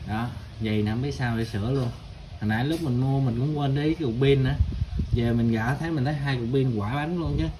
đó vậy nè không biết sao để sửa luôn hồi nãy lúc mình mua mình cũng quên đấy cái cục pin nữa về mình gã thấy mình thấy hai cục pin quả bánh luôn chứ